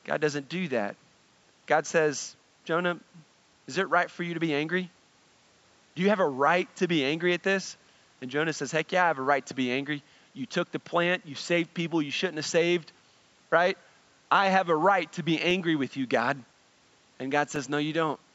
God doesn't do that. God says, Jonah, is it right for you to be angry? Do you have a right to be angry at this? And Jonah says, Heck yeah, I have a right to be angry. You took the plant, you saved people you shouldn't have saved, right? I have a right to be angry with you, God. And God says, No, you don't.